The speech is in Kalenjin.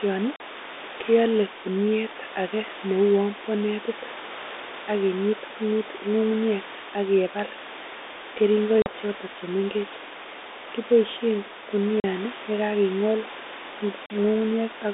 keole guniet age neu won bo netit ak kinyiit ng'ung'nyek. Ak kebal keringoik choto che mengech. Kiboisien guniani ye kaging'ol ng'ung'unyek ak